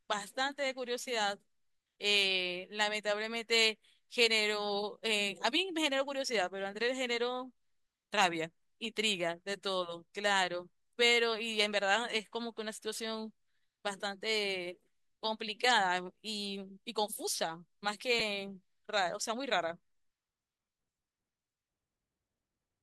bastante de curiosidad. eh, lamentablemente generó, eh, a mí me generó curiosidad, pero a Andrés le generó rabia, intriga, de todo, claro. Pero, y en verdad es como que una situación bastante complicada y, y confusa, más que rara, o sea, muy rara.